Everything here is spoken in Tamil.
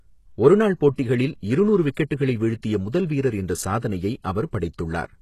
ஒருநாள் போட்டிகளில் இருநூறு விக்கெட்டுகளை வீழ்த்திய முதல் வீரர் என்ற சாதனையை அவர் படைத்துள்ளார்.